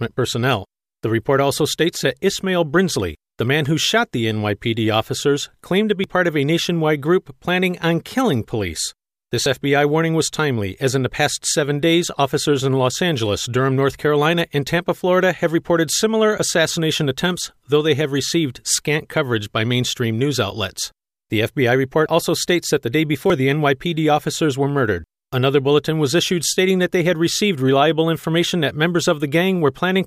personnel. The report also states that Ismaaiyl Brinsley, the man who shot the NYPD officers, claimed to be part of a nationwide group planning on killing police. This FBI warning was timely, as in the past seven days, officers in Los Angeles, Durham, North Carolina, and Tampa, Florida have reported similar assassination attempts, though they have received scant coverage by mainstream news outlets. The FBI report also states that the day before the NYPD officers were murdered, another bulletin was issued stating that they had received reliable information that members of the gang were planning